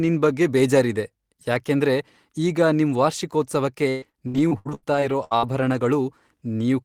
ನಿನ್ ಬಗ್ಗೆ ಬೇಜಾರಿದೆ ಯಾಕೆಂದ್ರೆ ಈಗ ನಿಮ್ ವಾರ್ಷಿಕೋತ್ಸವಕ್ಕೆ ನೀವ್ ಹುಡುಕ್ತಾ ಇರೋ ಆಭರಣಗಳು ನೀವ್